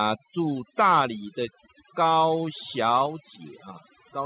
住大理的高小姐啊，高